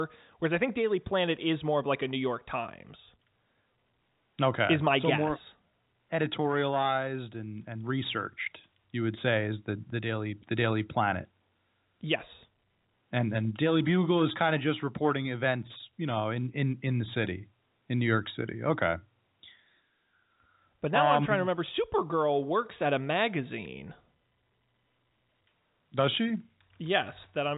Whereas I think Daily Planet is more of like a New York Times. Okay. Is my so guess. editorialized and, and researched, you would say, is the, the Daily the Daily Planet. Yes. And and Daily Bugle is kind of just reporting events, you know, in, in, in the city, in New York City. Okay. But now um, I'm trying to um, remember Supergirl works at a magazine. Does she? Yes, that I'm.